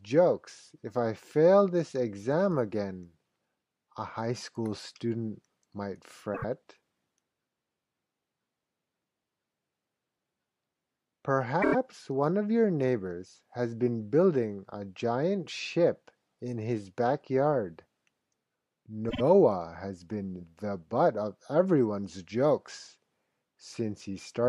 jokes if I fail this exam again, a high school student might fret. Perhaps one of your neighbors has been building a giant ship in his backyard. Noah has been the butt of everyone's jokes since he